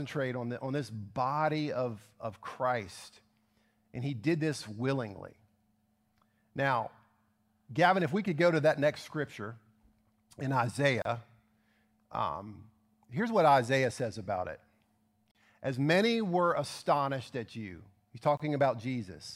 on, the, on this body of, of Christ. And he did this willingly. Now, Gavin, if we could go to that next scripture in Isaiah, um, here's what Isaiah says about it. As many were astonished at you, He's talking about Jesus.